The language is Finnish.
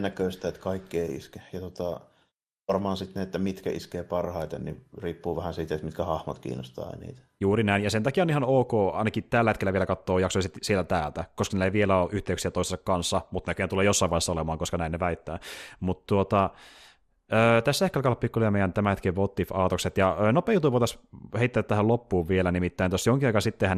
Todennäköistä, että kaikki ei iske. Ja tota, varmaan sitten että mitkä iskee parhaiten, niin riippuu vähän siitä, että mitkä hahmot kiinnostaa niitä. Juuri näin, ja sen takia on ihan ok, ainakin tällä hetkellä vielä katsoa jaksoja siellä täältä, koska niillä ei vielä ole yhteyksiä toisessa kanssa, mutta näköjään tulee jossain vaiheessa olemaan, koska näin ne väittää. Mutta tuota, Öö, tässä ehkä alkaa olla meidän tämän hetken Votif-aatokset, ja öö, nopea juttu voitaisiin heittää tähän loppuun vielä, nimittäin tuossa jonkin aikaa sittenhän